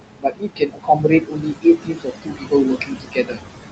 but it can accommodate only eight teams of two people working together